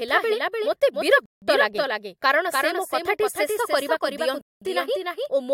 କଥା ହେଲାବେଳେ ମୋତେ ବିରକ୍ତ ଲାଗେ, କାରଣ ସେ ମୋ କଥାଟି ଶେଷ କରିବାକୁ ଦିଅନ୍ତି ନାହିଁ ଓ